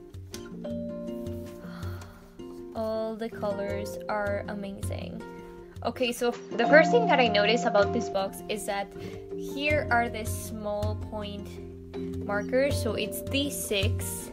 All the colors are amazing. Okay, so the first thing that I noticed about this box is that here are the small point markers. So it's these six,